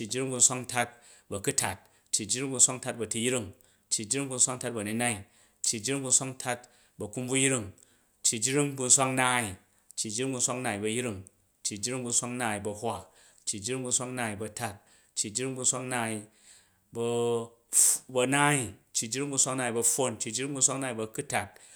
jring bu̱ nswak ntat bu̱ a̱kntat, cci jring bu̱ nswak ntat bu̱ a̱tu yring, cci jring bu̱ nswak ntat bu̱ a̱tu yring, cci jring bu̱ nswak ntat bu̱ a̱kanbvayring cci jring bu̱ nswak nnaai cci jring bu̱ nswak nnaai bu̱ a̱yring, cci jring bu̱ nswak nnaai bu̱ a̱hwa, cci jring bu̱ nswak nnaai bu̱ a̱tat, cci jring bu̱ nswak nnaai bu̱ bu̱ a̱naai, cci jring bu̱ nswak nnaai bu̱ apffon, cci jring bu̱ nswak nnaai bu̱ a̱kutat,